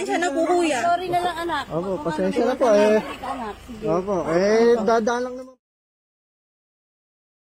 na po, kuya. Sorry na lang, anak. Opo, pasensya na po eh. Opo, eh, dadaan lang naman po kasi kami kung maka, makabusina po